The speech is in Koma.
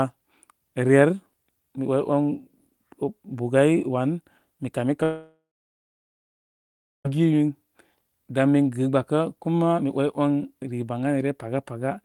ryer, mi 'way'wan bugay wan, mi kami kan yugi yun dan mi gɨ gbakə ku ma mi 'waywan riba əni ryə- paga-paga.